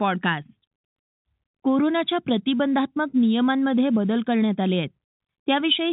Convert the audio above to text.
podcast कोरोनाच्या प्रतिबंधात्मक नियमांमध्ये बदल करण्यात आले आहेत त्याविषयी